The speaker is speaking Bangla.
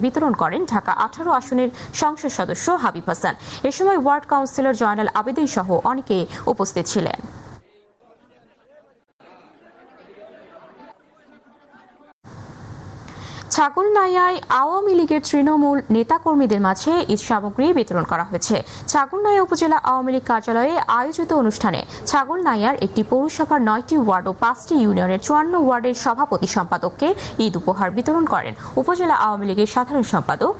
বিতরণ করেন ঢাকা আঠারো আসনের সংসদ সদস্য হাবিব হাসান এ সময় ওয়ার্ড কাউন্সিলর জয়নাল আবেদিন সহ অনেকে উপস্থিত ছিলেন ছাগলনাইয়ায় আওয়ামী লীগের তৃণমূল নেতাকর্মীদের মাঝে ঈদ সামগ্রী বিতরণ করা হয়েছে ছাগলনাইয়া উপজেলা আওয়ামী লীগ কার্যালয়ে আয়োজিত অনুষ্ঠানে ছাগলনাইয়ার একটি পৌরসভার নয়টি ওয়ার্ড ও পাঁচটি ইউনিয়নের চুয়ান্ন ওয়ার্ডের সভাপতি সম্পাদককে ঈদ উপহার বিতরণ করেন উপজেলা আওয়ামী লীগের সাধারণ সম্পাদক